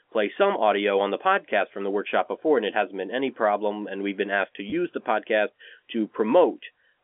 play some audio on the podcast from the workshop before and it hasn't been any problem. And we've been asked to use the podcast to promote